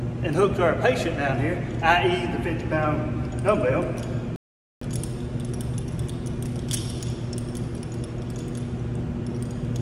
and hook to our patient down here, i.e. the 50 pound dumbbell,